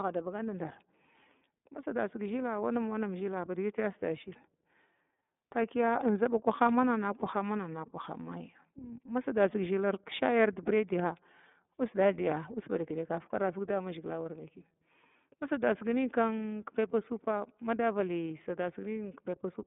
ada baga dadar a sadasig zə zhila badigi a sida zhila wannam wannam badigi a sida zhiha takiya inzabakwaha maiya masada sig zhilar ki shayar dibradiya vus dadyya nus ba daik daika a fikara fig daadamzgila awara mai kina masada sig nin pepe supa madavali sadasig nina pepe